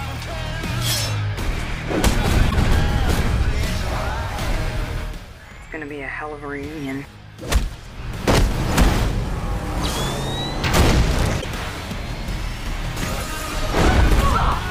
It's gonna be a hell of a reunion.